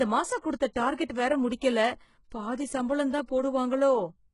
மாசம் கொடுத்த டார்கெட் வேற முடிக்கல, பாதி சம்பளம் தான் போடுவாங்களோ.